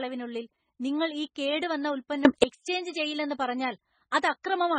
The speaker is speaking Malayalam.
കാലയളവിനുള്ളിൽ നിങ്ങൾ ഈ കേടുവന്ന ഉൽപ്പന്നം എക്സ്ചേഞ്ച് ചെയ്യില്ലെന്ന് പറഞ്ഞാല്‍ അത് അക്രമമാണ്.